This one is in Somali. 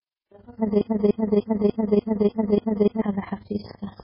Adeegyadani saxmadda xafiiska.